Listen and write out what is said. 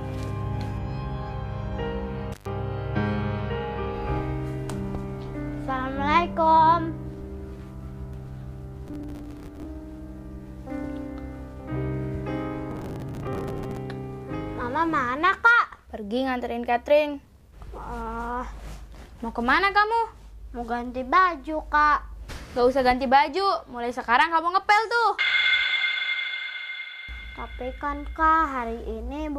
Kemana kak? Pergi nganterin catering. Uh, oh. mau kemana kamu? Mau ganti baju kak. Gak usah ganti baju, mulai sekarang kamu ngepel tuh. Tapi kan kak, hari ini